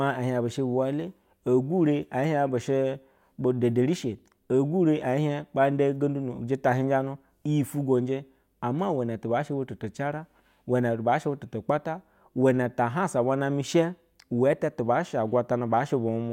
maa e hiej be she buwale, ee gwure ee hiej ba nda ugondu nu-ujita hi-jjanu iyi fwugwo nje, ama iwene tu baa shɛ butu rɛ cara iwɛnɛ baa shɛ butu tu kpataa, iwenɛ ta ahansa bwa namɛ shɛɛ, iwɛ ɛta tɛ she agwatana baa sheɛ buumuwa